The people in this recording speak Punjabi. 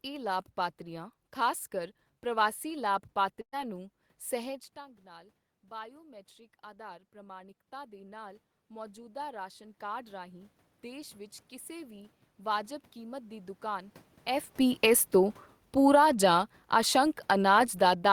ਲਾਭਪਾਤਰੀਆਂ, ਖ਼ਾਸਕਰ ਪ੍ਰਵਾਸੀ ਲਾਭਪਾਤਰੀਆਂ ਨੂੰ ਸਹਿਜ ਢੰਗ ਨਾਲ ਬਾਇਓਮੀਟ੍ਰਿਕ ਆਧਾਰ ਪ੍ਰਮਾਣਿਕਤਾ ਦੇ ਨਾਲ ਮੌਜੂਦਾ ਰਾਸ਼ਨ ਕਾਰਡ ਰਾਹੀਂ ਦੇਸ਼ ਵਿਚ ਕਿਸੇ ਵੀ ਵਾਜਬ ਕੀਮਤ ਦੀ ਦੁਕਾਨ ਐੱਫਪੀਐੱਸ ਤੋਂ ਪੂਰਾ ਜਾਂ ਅੰਸ਼ਕ ਅਨਾਜ ਦਾ ਦਾਅਵਾ